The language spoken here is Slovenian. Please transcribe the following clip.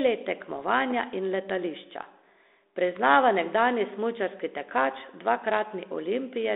tekmovanja in letališča, priznava nekdanji smučarski tekač, dvakratni olimpijec